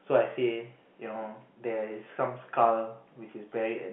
so I say there is some skull which is buried at